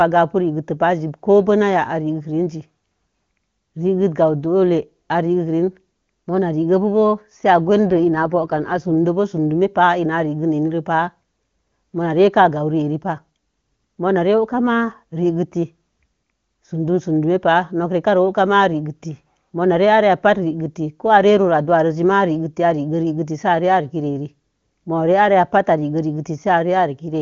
moko a'pi rekətə tə mookokobena regətə ganwu dowuləi a’ regəren mo na regə pu bu sə a gedei ina'a bo'okan ko dunme pan mo̱o̱ re kə ani re paha reher pa mona re wukama regətə sundun sun diimi pa nok regəre wukama regətə. mona reko are ya ma regətə ko ā re ror adu'wa ma regətə. A regətə mo̱o̱re ko ayan ma regətə-regətə